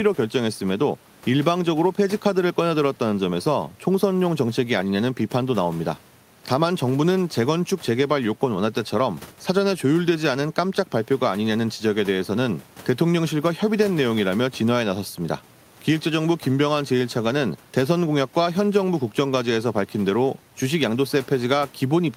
결정했음에도 일방적으로 폐지 카드를 꺼내들었다는 점에서 총선용 정책이 아니냐는 비판도 나옵니다. 다만 정부는 재건축 재개발 요건 원화 때처럼 사전에 조율되지 않은 깜짝 발표가 아니냐는 지적에 대해서는 대통령실과 협의된 내용이라며 진화에 나섰습니다. 기획재정부 김병환 제1차관은 대선 공약과 현 정부 국정과제에서 밝힌 대로 주식 양도세 폐지가 기본